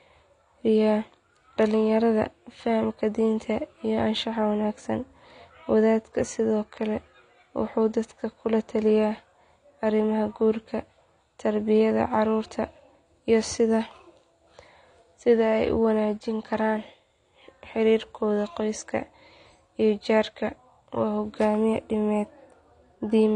barbaariyaa dhallinyarada fahamka diinta iyo anshaxa wanaagsan wadadku sidoo kale wuxuu dadka kula taliyaa arrimaha guurka tarbiyada caruurta iyo sida ay u wanaajin karaan xiriirkooda qoyska iyo jaarka waa hogaamiye diimeed